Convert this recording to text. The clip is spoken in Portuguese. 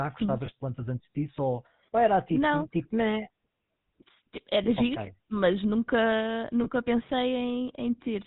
hum. gostavas de plantas antes disso ou, ou era tipo, não. tipo Era giro, okay. mas nunca, nunca pensei em, em ter.